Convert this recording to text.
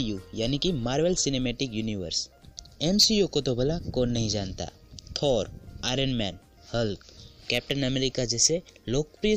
यानी कि Marvel cinematic universe M को तो भला कौन नहीं जानता Thor Iron Man Hulk Captain America जैसे लोकप्रिय